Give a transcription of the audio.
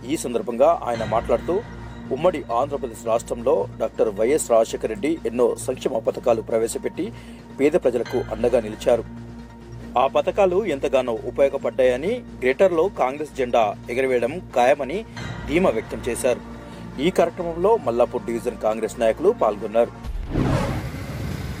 ఈ సందర్భంగా ఆయన మాట్లాడుతూ ఉమ్మడి ఆంధ్రప్రదేశ్ రాష్ట్రంలో డాక్టర్ వైఎస్ రాజశేఖర రెడ్డి ఎన్నో సంక్షేమ పథకాలు ప్రవేశపెట్టి పేద ప్రజలకు అండగా నిలిచారు ఆ పథకాలు ఎంతగానో ఉపయోగపడ్డాయని గ్రేటర్లో కాంగ్రెస్ జెండా ఎగరవేయడం ఖాయమని ధీమా వ్యక్తం చేశారు ఈ కార్యక్రమంలో మల్లాపూర్ డివిజన్ కాంగ్రెస్ నాయకులు పాల్గొన్నారు